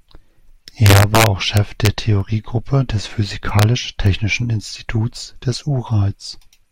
Er war auch Chef der Theorie-Gruppe des Physikalisch-Technischen Instituts des Urals.